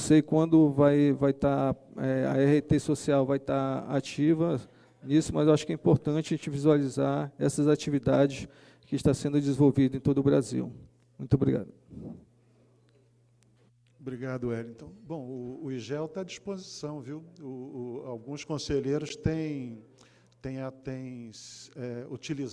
sei quando vai vai estar tá, é, a RT social vai estar tá ativa nisso, mas eu acho que é importante a gente visualizar essas atividades que está sendo desenvolvida em todo o Brasil. Muito obrigado. Obrigado, Wellington. Bom, o, o IGEL está à disposição, viu? O, o, alguns conselheiros têm tem, tem é, utilizado